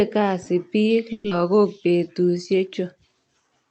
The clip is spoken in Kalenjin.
kasi piik lagok petusye chu.